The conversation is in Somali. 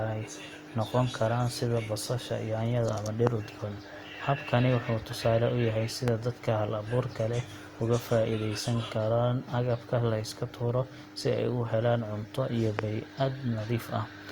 bay noqon karaan sida basasha, yaanyada, ama dhir udgoon. Habkani wuxuu tusaale u yahay sida dadka hal-abuurka leh uga faa’iideysan karaan agabka la iska tuuro si ay u helaan cunto iyo bey'ad nadiif ah.